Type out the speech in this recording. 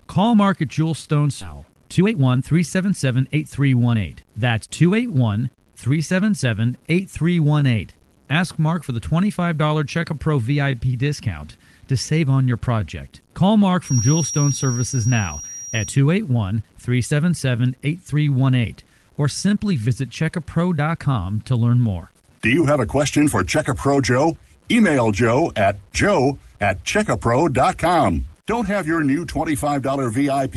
Call Mark at Jewel Stone 281 377 8318. That's 281 377 8318. Ask Mark for the $25 Checka Pro VIP discount to save on your project. Call Mark from Jewel Stone Services now at 281 377 8318 or simply visit checkapro.com to learn more. Do you have a question for Checka Pro Joe? Email joe at joe at checkapro.com. Don't have your new $25